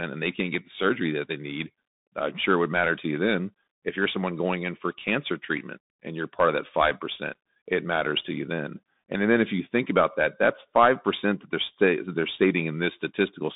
and they can't get the surgery that they need, I'm sure it would matter to you then. If you're someone going in for cancer treatment and you're part of that 5%, it matters to you then. And, and then if you think about that, that's 5% that they're, sta- that they're stating in this statistical